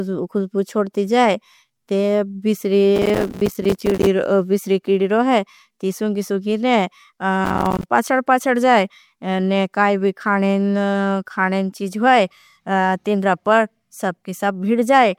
खुस्पु छोड़ती जाए। ते बिसरी किड़ी रोहे ती सुंगी सुगी ने पाछड़। पाछड़ जाए आपका स्वागत है ने काई भी खानें खानें चीज होई। तीन रापर सबकी सब भीड जाए